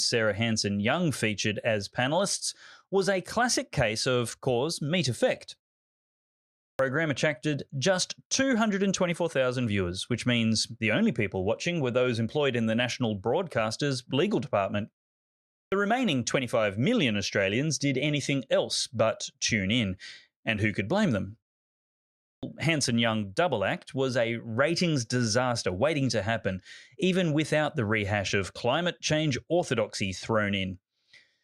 Sarah Hanson Young featured as panelists was a classic case of cause meet effect. program attracted just 224,000 viewers, which means the only people watching were those employed in the National Broadcaster's legal department. The remaining 25 million Australians did anything else but tune in, and who could blame them? Hanson Young double act was a ratings disaster waiting to happen, even without the rehash of climate change orthodoxy thrown in.